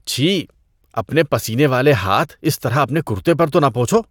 چھی۔ اپنے پسینے والے ہاتھ اس طرح اپنے کُرتے پر تو نہ پونچھو۔